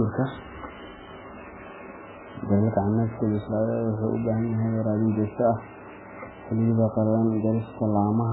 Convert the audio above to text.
Daryeelka canaska bisilade wuxuu u baahan yahay waraabin joogto ah xilliyada qallalan, jarista laamaha